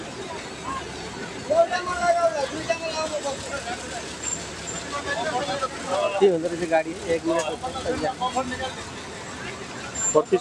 कति हुँदो रहेछ गाडी एक मिनट कति